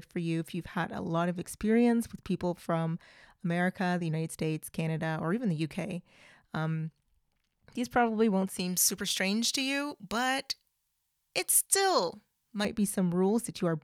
for you if you've had a lot of experience with people from America, the United States, Canada, or even the UK. Um, these probably won't seem super strange to you, but it's still might be some rules that you are